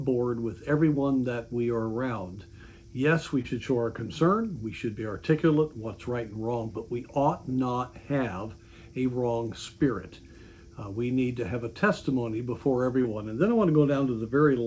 board with everyone that we are around. Yes, we should show our concern, we should be articulate what's right and wrong, but we ought not have a wrong spirit. Uh, we need to have a testimony before everyone. And then I want to go down to the very